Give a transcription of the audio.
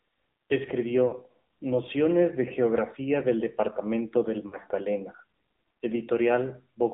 Escribió "Nociones de geografía del Departamento del Magdalena" Editorial